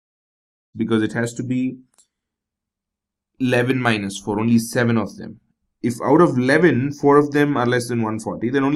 be 11 next because it has to be 11 minus 4 only 7 of them if out of 11 4 of them are less than 140 then only